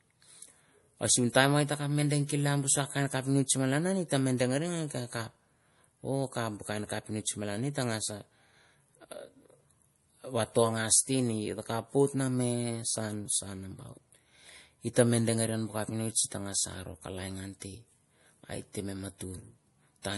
e sim taim e ka deng kila kapnitch nedegering we katca or kain kapnitch taugasa wato kasing wakaput me sansai mi temedann kalai gantai